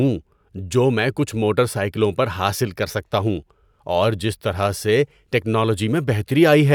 ہوں جو میں کچھ موٹر سائیکلوں پر حاصل کر سکتا ہوں اور جس طرح سے ٹیکنالوجی میں بہتری آئی